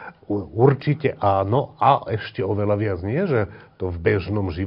Určite áno a ešte oveľa viac nie, že to v bežnom